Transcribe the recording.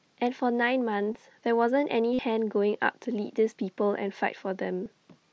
and for nine months there wasn't any hand going up to lead these people and fight for them